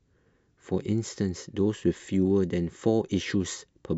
for instance those with fewer than four issues per